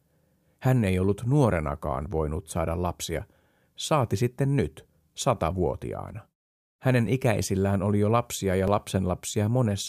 Hän ei ollut nuorenakaan voinut saada lapsia, saati sitten nyt, satavuotiaana. Hänen ikäisillään oli jo lapsia ja lapsenlapsia monessa